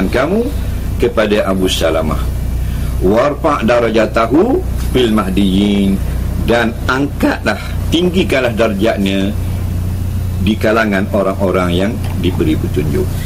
kamu Kepada Abu Salamah Warpa' darajatahu Fil mahdiyin Dan angkatlah Tinggikanlah darjatnya Di kalangan orang-orang yang diberi petunjuk